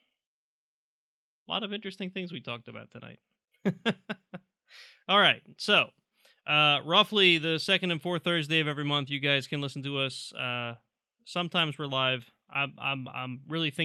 a lot of interesting things we talked about tonight. All right. So, uh, roughly the second and fourth Thursday of every month, you guys can listen to us. Uh, sometimes we're live. I'm, I'm, I'm really thinking